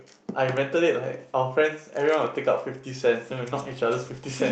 I invented it like our friend everyone will take out fifty cents then we knock each other fifty